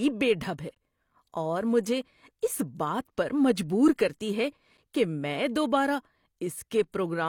بے ڈھب ہے اور مجھے اس بات پر مجبور کرتی ہے کہ میں دوبارہ اس کے پروگرام